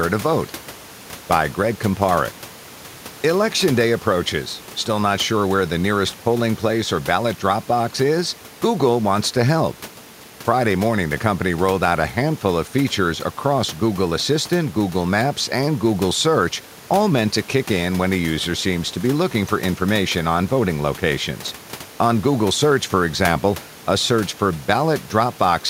where to vote. By Greg Kumparak. Election day approaches. Still not sure where the nearest polling place or ballot drop box is? Google wants to help. Friday morning, the company rolled out a handful of features across Google Assistant, Google Maps, and Google Search, all meant to kick in when a user seems to be looking for information on voting locations. On Google Search, for example, a search for ballot drop boxes